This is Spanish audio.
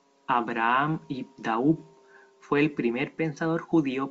Abraham ibn Daud fue el primer pensador judío